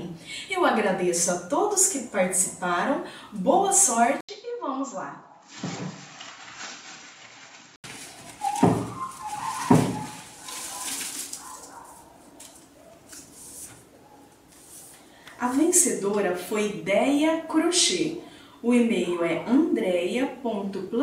mim. Eu agradeço a todos que participaram, boa sorte e vamos lá! A vencedora foi Deia Crochê. O e-mail é